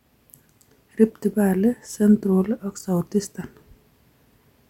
Rift valley, Central ak Southeastern